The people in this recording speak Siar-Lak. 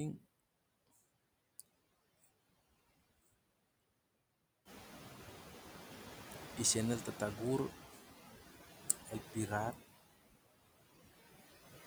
ning. Isen el tatanur, el pirat, el